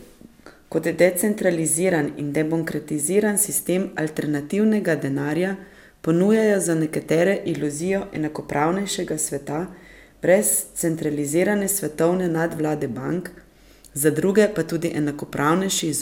kot decentraliziran in demokratiziran sistem alternativnega denarja ponujajo za nekatere iluzijo enakopravnejšega sveta brez centralizirane svetovne nadvlade bank, za druge pa tudi enakopravnejše